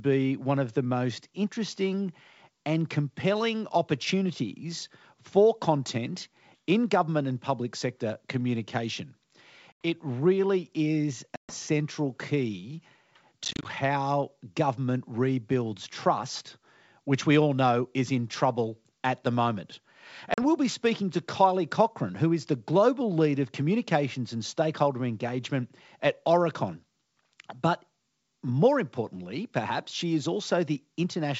be one of the most interesting and compelling opportunities for content in government and public sector communication. It really is a central key to how government rebuilds trust, which we all know is in trouble at the moment. And we'll be speaking to Kylie Cochrane, who is the global lead of communications and stakeholder engagement at Aurecon. But more importantly, perhaps, she is also the international